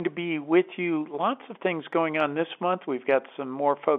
to be with you. Lots of things going on this month. We've got some more folks